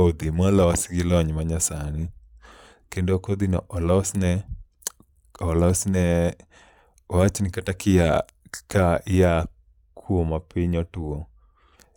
molos gi lony manyasani. Kendo kodhino olosne, olosne wawach ni kata kia, ka ia kuma piny otuo,